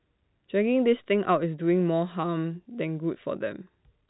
dragging this thing out is doing more harm than good for them